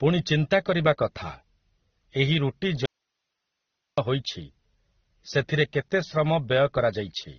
ପୁଣି ଚିନ୍ତା କରିବା କଥା, ଏହି ରୁଟି ହୋଇଛି, ସେଥିରେ କେତେ ଶ୍ରମ ବ୍ୟୟ କରାଯାଇଛି ।